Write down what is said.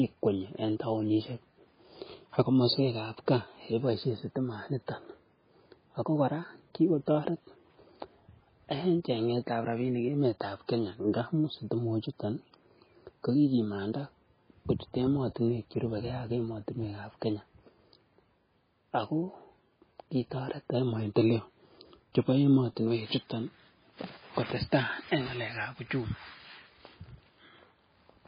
kikwenyi en taonishek ak komoswek ab gaa koboisien sitimanito ago kora kigotoret en cheng'et ab rabinik en emet ab Kenya ngamun sitimok chuton kokigimanda kochut emotinwek che rubege ak emet ab Kenya ago kitoret en maendeleo chebo emotinwek chuto kotestai en ng'alek ab uchumi